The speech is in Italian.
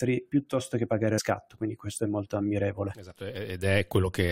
piuttosto che pagare riscatto quindi questo è molto ammirevole esatto ed è quello che